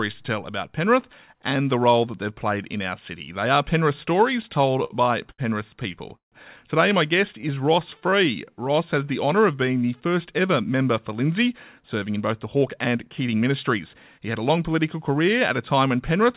to tell about Penrith and the role that they've played in our city. They are Penrith stories told by Penrith people. Today, my guest is Ross Free. Ross has the honour of being the first ever member for Lindsay, serving in both the Hawke and Keating ministries. He had a long political career at a time when Penrith